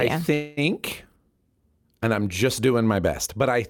idea. I think, and I'm just doing my best, but I